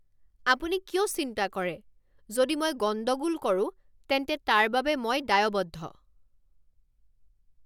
আপুনি কিয় চিন্তা কৰে? যদি মই গণ্ডগোল কৰোঁ তেন্তে তাৰ বাবে মই দায়বদ্ধ।